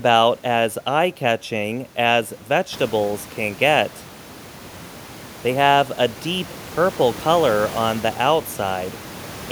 about as eye catching as vegetables can get. They have a deep purple color on the outside